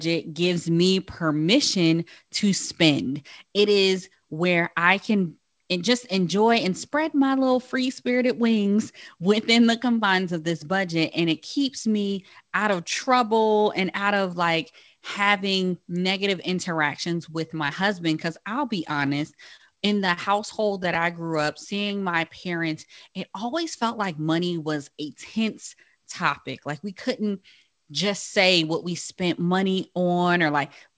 budget gives me permission to spend. It is where I can and just enjoy and spread my little free spirited wings within the confines of this budget. And it keeps me out of trouble and out of like having negative interactions with my husband because I'll be honest, in the household that I grew up, seeing my parents, it always felt like money was a tense topic. Like we couldn't just say what we spent money on, or like